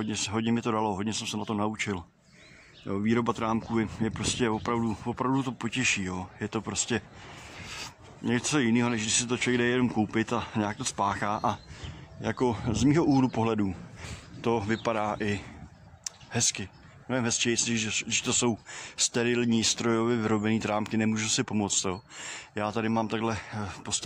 hodně, hodně mi to dalo, hodně jsem se na to naučil. Jo, výroba trámků je, je prostě opravdu, opravdu to potěší. Jo. Je to prostě něco jiného, než když si to člověk jde jenom koupit a nějak to spáchá. A jako z mýho úhlu pohledu to vypadá i hezky. Mnohem hezčí, když, když to jsou sterilní, strojově vyrobené trámky, nemůžu si pomoct. To. Já tady mám takhle eh,